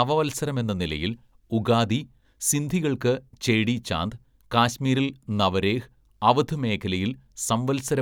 നവവത്സരമെന്ന നിലയില്‍ ഉഗാദി, സിന്ധികള്‍ക്ക് ചേടീ ചാന്ദ്, കാശ്മീരില്‍ നവരേഹ്, അവധ് മേഖലയില്‍ സംവത്സരപൂജാ,